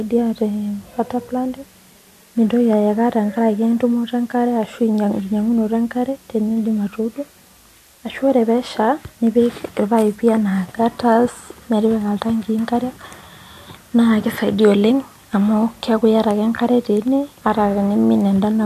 amu keisaidia te water planting, mintoki aeka tenkaraki entumoto enkare, enkinyang'unoto enkare tenindim ake duo ashu ore pee esha nipik ilpaipi anaa[ gutters apik iltankii enkare. Keisaidia oleng' amu etaa kiata ake enkare teine, ata tenemee